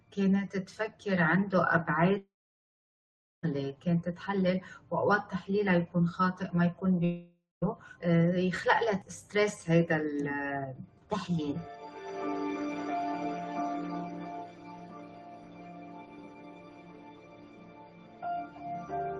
كانت تفكر عنده أبعاد للشغلة كانت تحلل وأوقات تحليلها يكون خاطئ ما يكون آه، يخلق لها ستريس هيدا التحليل